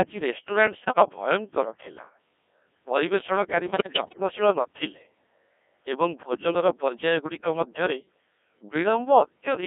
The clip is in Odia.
ଆଜି ରେଷ୍ଟୁରାଣ୍ଟ ସେବା ଭୟଙ୍କର ଥିଲା। ପରିବେଷଣକାରୀମାନେ ଯତ୍ନଶୀଳ ନଥିଲେ ଏବଂ ଭୋଜନର ପର୍ଯ୍ୟାୟ ଗୁଡ଼ିକ ମଧ୍ୟରେ ବିଳମ୍ବ ଅତ୍ୟଧିକ